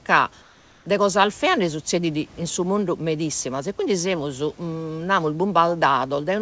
ca de cosas feas nde suzzedin in su mundu medissimas, e quindi semus namus bumbardados dai unu